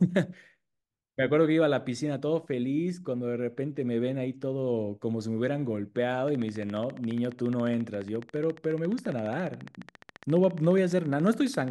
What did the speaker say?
me acuerdo que iba a la piscina todo feliz cuando de repente me ven ahí todo como si me hubieran golpeado y me dicen, no, niño, tú no entras. Yo, pero, pero me gusta nadar. No, voy a- no voy a hacer nada, no estoy